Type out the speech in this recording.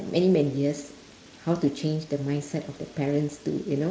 many many years how to change the mindset of the parents to you know